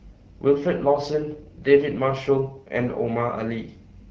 Wilfed Lawson David Marshall and Omar Ali